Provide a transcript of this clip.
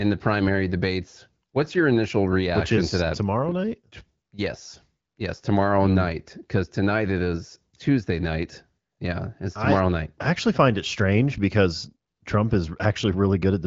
in the primary debates. What's your initial reaction to that? Tomorrow night? Yes. Yes, tomorrow hmm. night cuz tonight it is Tuesday night. Yeah, it's tomorrow I, night. I actually find it strange because Trump is actually really good at